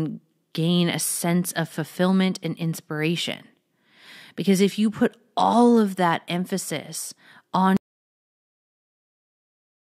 gain a sense of fulfillment and inspiration. Because if you put all of that emphasis on